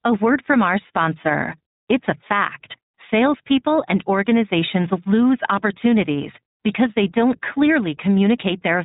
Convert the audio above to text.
a word from our sponsor. It's a fact. Salespeople and organizations lose opportunities because they don't clearly communicate their